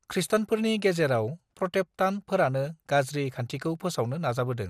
खृष्टानफोरनि गेजेराव प्रटेप्टान्ट फोरानो गाज्रि खान्थिखौ फोसावनो नाजाबोदों